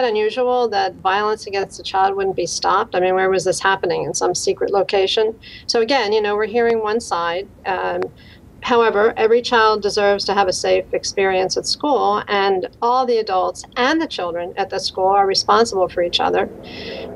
unusual that violence against a child wouldn't be stopped. I mean, where was this happening? In some secret location? So again, you know, we're hearing one side. Um, However, every child deserves to have a safe experience at school, and all the adults and the children at the school are responsible for each other.